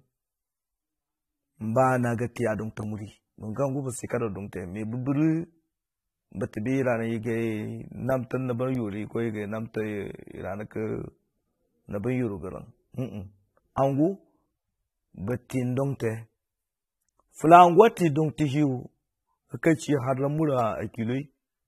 ba na gə tiya dʊnta muri bən kə hangʊ bə si kak rə dʊnte me bə bʊʊrə yəra yagi naam tə nəbbən yʊrrə yagi naamti yəra kə nəbbən yʊr gərəng me nyang hangʊ bə ri dʊnte, fʊlawe hangʊ a ti dʊnti higʊ kə ka chii hərra mʊra kɨllor